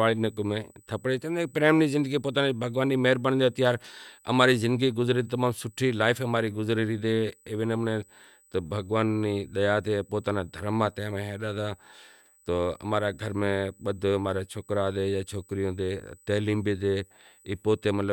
تھپڑیں ہنڑی بھگوان نی مہربانی تھیں امیں ہیکے بیزے تھیں ناں رسی پڑوں۔ اماں ری زندگی سوٹھی لائیف گزرے ری اماں ری سوکریاں ان سوکرا تعلیم لئی ریا ایک مطلب